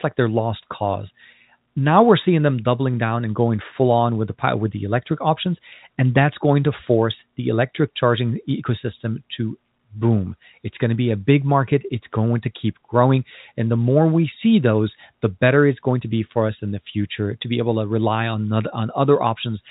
like they're lost cause. Now we're seeing them doubling down and going full on with the with the electric options, and that's going to force the electric charging ecosystem to boom. It's going to be a big market. It's going to keep growing. And the more we see those, the better it's going to be for us in the future to be able to rely on other, on other options